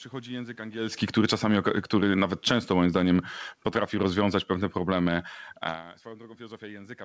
przychodzi język angielski, który czasami, który nawet często moim zdaniem potrafi rozwiązać pewne problemy. Swoją drogą filozofia języka